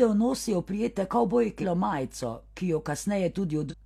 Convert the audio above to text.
nosi oprijete kavbojke belo majico, ki ju kasneje tudi